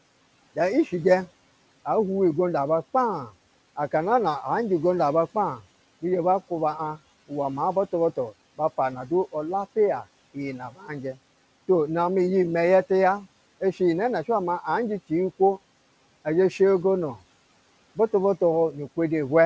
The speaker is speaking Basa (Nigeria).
tɛ ishijɛ ezinji ugonƌu aba kpaaɧ, aka naa anjɛ ugonƌu aba kpaaɧ, bi zhɛ ba kwuba aɧ uwɛ maa butu butu ba pana du ulapiya iyinɛ banjɛ. To nawɛ iyimɛyɛ tiya ishɛ aji nɛɛnɛ shɛ wɛ ma anjɛ ciyi kwo, ɛ zhɛ shegono butu butu ni ikwede ibwɛ.